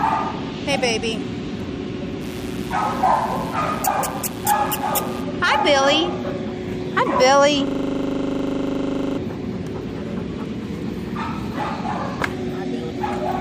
Hey, baby. Hi, Billie. Hi, Billie.